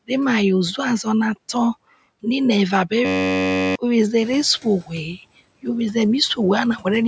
re ma yo uzazo na to eva be oweze re su owhe he whe re